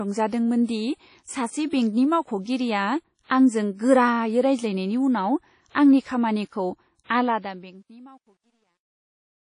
रंजादोंमोनदि सासे बेंकनि मावख'गिरिया आंजों गोरायै रायज्लायनायनि उनाव आंनि खामानिखौ आलादा बेंकनि मावख'गिरिया जोथोन